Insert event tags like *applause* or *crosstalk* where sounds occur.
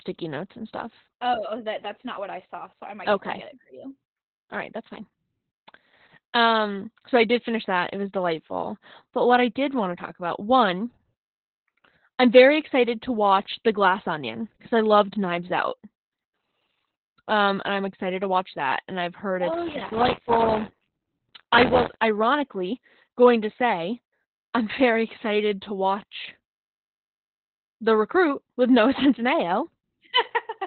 sticky notes and stuff. Oh, oh that that's not what I saw, so I might okay. still get it for you. All right, that's fine. Um, so I did finish that. It was delightful. But what I did want to talk about, one, I'm very excited to watch The Glass Onion because I loved Knives Out. Um, and I'm excited to watch that. And I've heard oh, it's oh, yes. delightful. I was ironically going to say I'm very excited to watch The Recruit with Noah *laughs* Centineo.